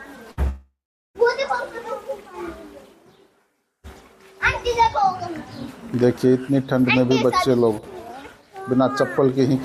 देखिए इतनी ठंड में भी बच्चे लोग बिना चप्पल के ही